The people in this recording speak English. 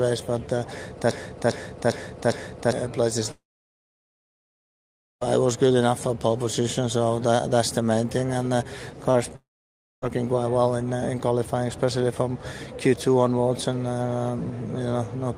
But uh, that's uh, places uh, it was good enough for pole position, so that, that's the main thing. And uh, car, working quite well in, uh, in qualifying, especially from Q2 onwards, and uh, you know, no